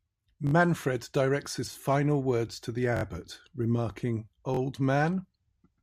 Manfred directs his final words to the Abbot, remarking, Old man!